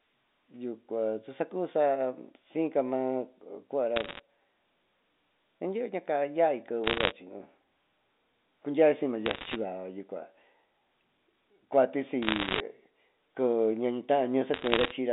yucua tusa siyca tumacuara ñanqyyo nacayay queve cachinñú cundya siyma yasi chivaa cuati si ñañitaayo nusa cuñi rati y